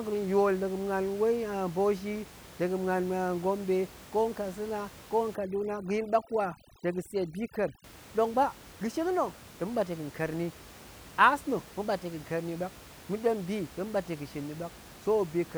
gurum yool dega̱ muan bauchi dega̱n muan gwombe ko katsina ko kaduna ga̱yil ɓakwa, dega̱ tseet biƙa̱er ɗong ba, ga̱shing nna̱ tong ma̱ɓat dega̱n ka̱er ni, aas nna ta̱ ma̱ɓat dega̱ ƙa̱er niɓak, ma̱ɗem bi ta̱ ma̱ɓat dega̱ shin ni ɓak, so bika̱er